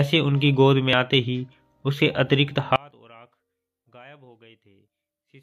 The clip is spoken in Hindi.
कैसे उनकी गोद में आते ही उसके अतिरिक्त हाथ और आँख गायब हो गए थे